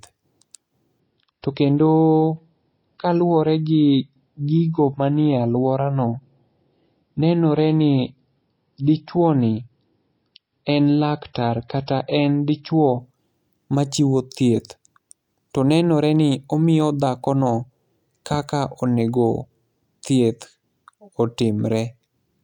to kendo kaluwore gi gigo manie alworano, nenore ni dichuwoni en laktar kata en dichuwo machiwo thieth, to nenore ni omiyo dhakono kaka onego thieth otimre.